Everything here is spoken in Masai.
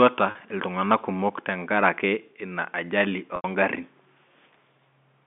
iltung'anak kumok tengaraki ina ajali oongarrin